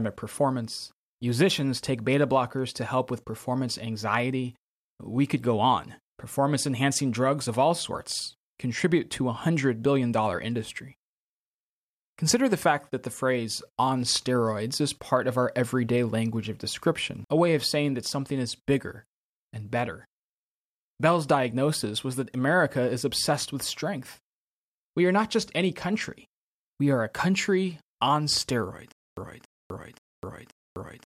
performance. Musicians take beta blockers to help with performance anxiety. We could go on. Performance enhancing drugs of all sorts contribute to a $100 billion industry. Consider the fact that the phrase on steroids is part of our everyday language of description, a way of saying that something is bigger and better. Bell's diagnosis was that America is obsessed with strength. We are not just any country, we are a country on steroids.